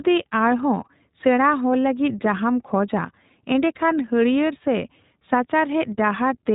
ᱡᱩᱫᱤ ᱟᱨᱦᱚᱸ ᱥᱮᱬᱟ ᱦᱚᱲ ᱞᱟᱹᱜᱤᱫ ᱡᱟᱦᱟᱸᱢ ᱠᱷᱚᱡᱟ, ᱮᱸᱰᱮᱠᱷᱟᱱ ᱦᱟᱹᱨᱭᱟᱹᱲ ᱥᱮ ᱥᱟᱪᱟᱨᱦᱮᱫ ᱰᱟᱦᱟᱨ